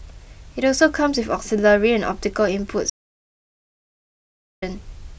it also comes with auxiliary and optical inputs connection